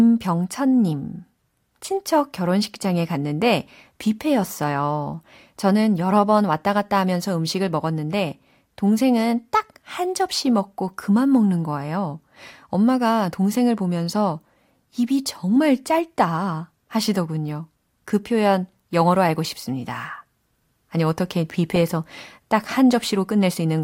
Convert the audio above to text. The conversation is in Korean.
김병천님. 친척 결혼식장에 갔는데 뷔페였어요. 저는 여러 번 왔다 갔다 하면서 음식을 먹었는데 동생은 딱 한 접시 먹고 그만 먹는 거예요. 엄마가 동생을 보면서 입이 정말 짧다 하시더군요. 그 표현 영어로 알고 싶습니다. 아니, 어떻게 뷔페에서 딱 한 접시로 끝낼 수 있는